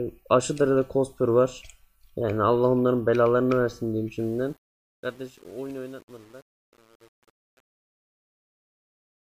aşırı derecede Cosper var. Yani Allah onların belalarını versin diyeyim şimdiden. Kardeş oyun oynatmadılar. E, rezil ettiler. Neyse